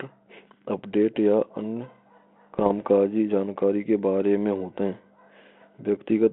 update ya anya kamkaji jankari ke bare me hote hai. Vyaktigat